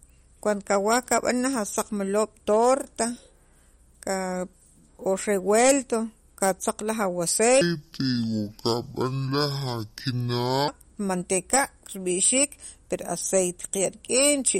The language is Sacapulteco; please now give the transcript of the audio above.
cuando kawaj kab'an asaqmaloob' torta ka o revuelto katzaq laj awaceite o kab'an laj akinaq' manteca rib'ixiik per aceite qaya' rik'in richi'iil